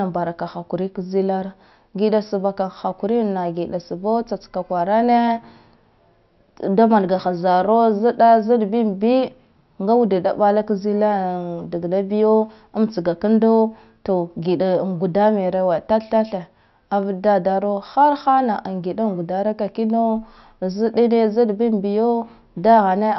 bara ka hakuri ka zilara giɗa ka subha kam hakuriya ndha giɗa suba tsatska kwarane, da mangaha zaro zaɗa zaɗ bin bi nga ude da ɓala ka zila dagna biyo amtsga kando to giɗa an guda merowe tathe tathe av dadaro har hana an giɗa gudaraka kino zdine zdbin biyo dahane dahane